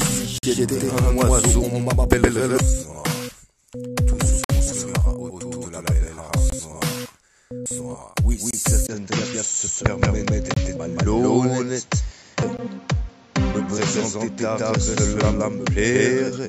si j'étais un oiseau, on m'appellerait le sang Tout se construira autour de la belle race Oui, certaines personnes se permettent d'être malhonnêtes me présenter ta seule à me plaire